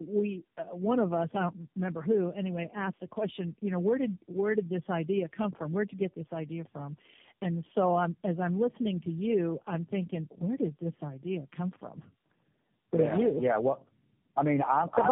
we uh, one of us I don't remember who anyway asked the question. You know, where did where did this idea come from? Where'd you get this idea from? And so, um, as I'm listening to you, I'm thinking, where did this idea come from for yeah, you? Yeah. Well I mean, I'm, the